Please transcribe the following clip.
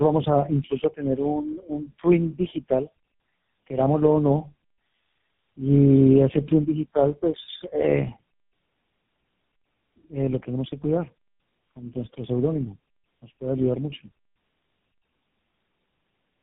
vamos a incluso a tener un, un twin digital, querámoslo o no, y ese twin digital, pues eh, eh, lo tenemos que cuidar con nuestro seudónimo. Nos puede ayudar mucho.